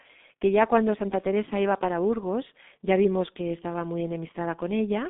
que ya cuando Santa Teresa iba para Burgos, ya vimos que estaba muy enemistada con ella.